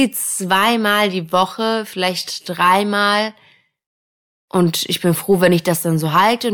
gehe zweimal die Woche, vielleicht dreimal. Und ich bin froh, wenn ich das dann so halte und